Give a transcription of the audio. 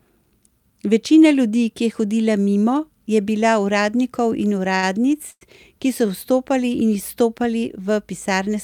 Večina ljudi, ki je hodila mimo, je bila uradnikov in uradnic, ki so vstopali in izstopali v pisarne